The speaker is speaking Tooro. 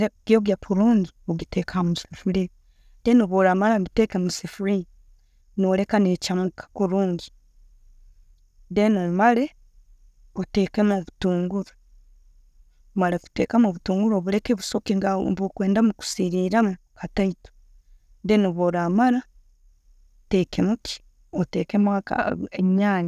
gyogya kurungi, nogitekamu omusefuliya. Then bworamara gitekamu omusefuliya, noleka nechamuka kurungi. Then omare, otekemu obutunguru, omare kutekamu obutungulu, obuleka busokengamu bukwenda kusirilamu katito. Then bworamara, otekemu ki, otekemu